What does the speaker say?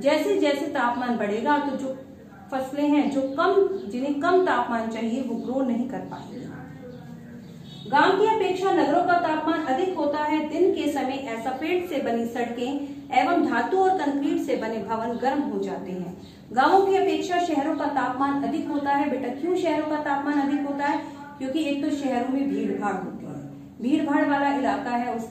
जैसे जैसे तापमान बढ़ेगा तो जो फसलें हैं जो कम जिन्हें कम तापमान चाहिए वो ग्रो नहीं कर पाएंगी गांव की अपेक्षा नगरों का तापमान अधिक होता है दिन के समय ऐसा पेड़ से बनी सड़कें एवं धातु और कंक्रीट से बने भवन गर्म हो जाते हैं गांवों की अपेक्षा शहरों का तापमान अधिक होता है बेटा क्यों शहरों का तापमान अधिक होता है क्योंकि एक तो शहरों में भीड़ भाड़ होती है भीड़ भाड़ वाला इलाका है उसके